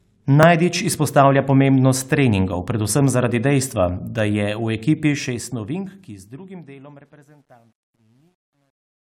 Najdič izpostavlja pomembnost treningov, predvsem zaradi dejstva, da je v ekipi šest novink, ki z drugim delom reprezentantk ni najbolje